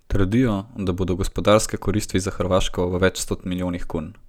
Trdijo, da bodo gospodarske koristi za Hrvaško v več sto milijonih kun.